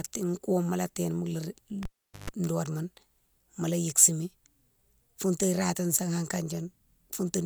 té, koume mola téne mi loroune dode mounne mola yiksimi fountou rati sighane kane dioune, fountou